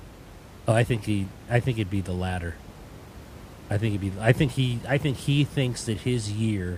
Oh, I think he. I think it'd be the latter. I think it'd be. I think he. I think he thinks that his year